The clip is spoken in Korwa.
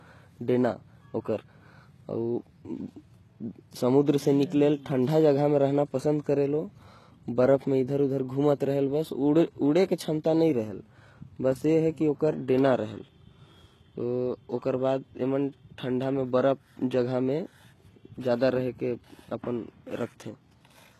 पक्षी वाला होथे।